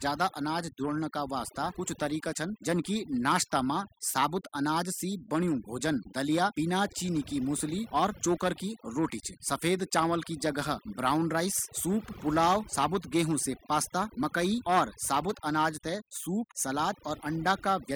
अनाज की मात्र बढ़ोन का वास्ता कुछ तरीका छन, जौमा हम नाश्ता मा साबुत अनाज सी बंन्यु भोजन ळी सकदा दलिया बिन चीनी की मूसळी और चोकर की रोटी। सफ़ेद चावल की जगह ब्राउन राइस कु उपयोग करिक ते हम भोजन मा साबुत